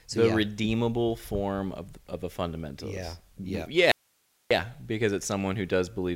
so, the yeah. redeemable form of, of a fundamentalist. Yeah. Yeah. Yeah. yeah, because it's someone who does believe